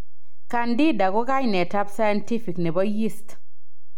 Candida ko kainet ab scientific nebo yeast